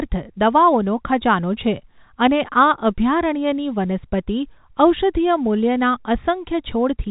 અર્થ દવાઓનો ખજાનો છે અને આ અભયારણ્યની વનસ્પતિ ઔષધીય મૂલ્યના અસંખ્ય છોડથી